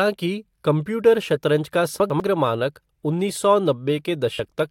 हालाँकि, कंप्यूटर शतरंज का समग्र मानक उन्नीस सौ नब्बे के दशक तक